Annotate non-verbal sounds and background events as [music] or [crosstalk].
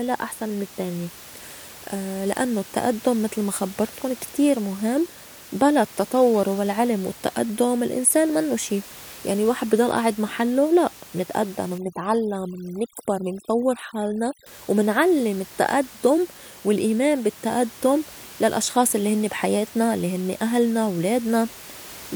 أحسن من التّانية. [hesitation] لأنّو التئدُّم متل ما خبّرتكُن كتير مُهم بلا التطوّر والعلم والتئدُّم الإنسان منّو شي. يعني الواحد بي ضل آعد محلّو؟ لأ منتأدّم، منتعلّم، منكبر، منطوّر حالنا ، ومنعلّم التئدُّم والأيمان بالتئدُّم للأشخاص الّي هنّي بي حياتنا الّي هنّي أهلنا و ولادنا.